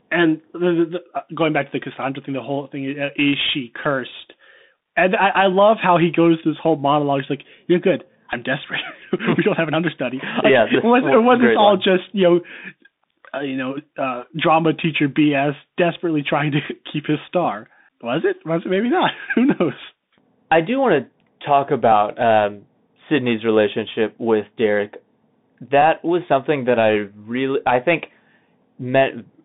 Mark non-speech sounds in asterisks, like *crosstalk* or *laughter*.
And the, the, uh, going back to the Cassandra thing, the whole thing is, uh, is she cursed? And I, I love how he goes this whole monologue. He's like, "You're good I'm desperate. *laughs* we don't have an understudy. *laughs* Like, yeah, this, was, or was this all just you know, uh, you know, uh, drama teacher BS desperately trying to *laughs* keep his star? Was it? Was it? Maybe not. Who knows? I do want to talk about um, Sidney's relationship with Derek. That was something that I really, I think, meant